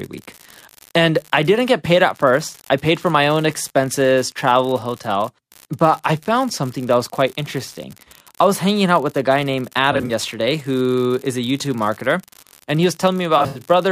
week. And I didn't get paid at first. I paid for my own expenses, travel, hotel. But I found something that was quite interesting. I was hanging out with a guy named Adam yesterday, who is a YouTube marketer. And he was telling me about his brother,